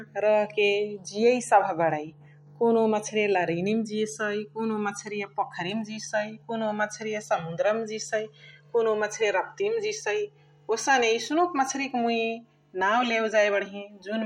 रहके जियै सबह बडै । कुनुहु मछरिया लरिनिमा जियसै, कुनुहु मछरिया पोखरी मा जियसै, कुनुहु मछरिया समुन्द्रमा जियसै, कुनुहु मछरिया रप्ती मा जियसै ओसने यसनुक मछरी क मुई नाउ लेवे जाई बडही जुन